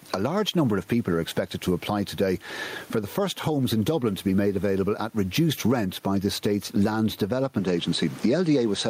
A large number of people are expected to apply today for the first homes in Dublin to be made available at reduced rent by the state's Land Development Agency. The LDA was set up in